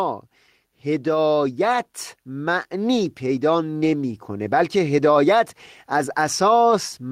هدایت معنی پیدا نمیکنه بلکه هدایت از اساس